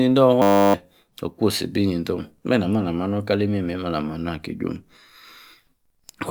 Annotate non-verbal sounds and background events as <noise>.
ende-ofue-ze. okposi isi endoh <hesitation> nimi-mem. alah ma anu aki ju.